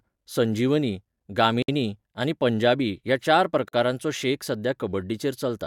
संजीवनी, गामिनी आनी पंजाबी ह्या चार प्रकारांचो शेक सध्या कबड्डीचेर चलता.